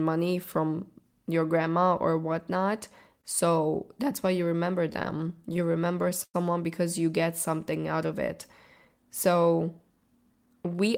money from your grandma or whatnot. So that's why you remember them. You remember someone because you get something out of it. So we